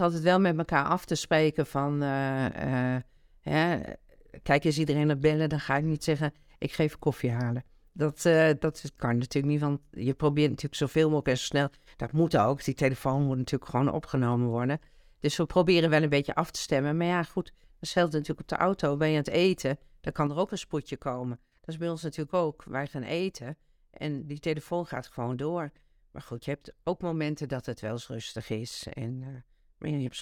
altijd wel met elkaar af te spreken van, eh, eh, hè, kijk, is iedereen naar bellen, dan ga ik niet zeggen, ik geef koffie halen. Dat, eh, dat kan natuurlijk niet, want je probeert natuurlijk zoveel mogelijk en zo snel. Dat moet ook. Die telefoon moet natuurlijk gewoon opgenomen worden. Dus we proberen wel een beetje af te stemmen. Maar ja, goed, hetzelfde natuurlijk op de auto. Ben je aan het eten, dan kan er ook een spotje komen. Dat is bij ons natuurlijk ook. Wij gaan eten en die telefoon gaat gewoon door. Maar goed, je hebt ook momenten dat het wel eens rustig is. En, eh, maar je hebt